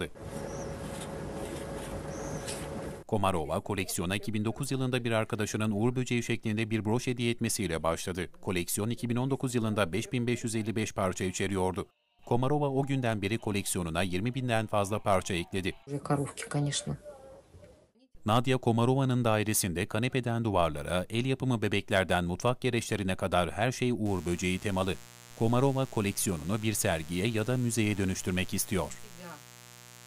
Komarova koleksiyona 2009 yılında bir arkadaşının uğur böceği şeklinde bir broş hediye etmesiyle başladı. Koleksiyon 2019 yılında 5555 parça içeriyordu. Komarova o günden beri koleksiyonuna 20 binden fazla parça ekledi. Nadia Komarova'nın dairesinde kanepeden duvarlara, el yapımı bebeklerden mutfak gereçlerine kadar her şey uğur böceği temalı. Komarova koleksiyonunu bir sergiye ya da müzeye dönüştürmek istiyor.